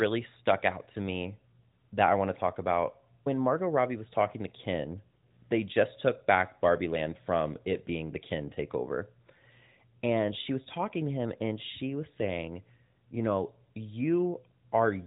really stuck out to me that I want to talk about. When Margot Robbie was talking to Ken, they just took back Barbie Land from it being the Ken takeover. And she was talking to him and she was saying, you know, you are